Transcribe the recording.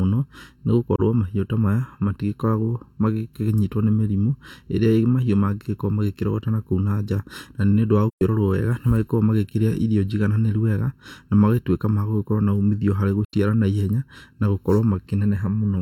mũno nĩgũkorwo mahiũ ta maya matigĩkoragwo magĩkĩnyitwo nĩ mĩrimũ ĩrĩa mahiũ mangĩgĩkorwo makĩrogota nakũu na nja. Na nĩũndũ wa gũkĩrorwo wega nĩmagĩkoragwo makĩrĩa irio njigananĩru wega na magatuĩka ma gũgĩkorwo na uumithio harĩ gũciara naihenya na gũkorwo makĩneneha mũno.